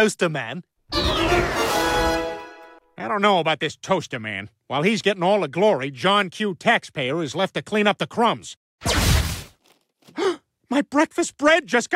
Toaster Man. I don't know about this Toaster Man. While he's getting all the glory, John Q. Taxpayer is left to clean up the crumbs. My breakfast bread just